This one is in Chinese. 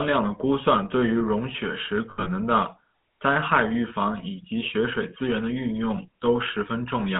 量的估算对于融雪时可能的灾害预防以及雪水资源的运用都十分重